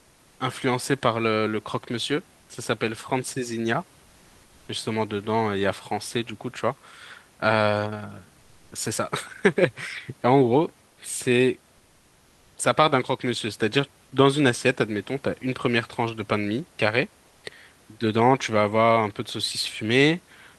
influencé par le, le croque-monsieur. Ça s'appelle Francesinha. Justement, dedans, il y a français, du coup, tu vois. Euh, c'est ça. Et En gros, c'est ça part d'un croque-monsieur. C'est-à-dire, dans une assiette, admettons, t'as une première tranche de pain de mie carré. Dedans, tu vas avoir un peu de saucisse fumée,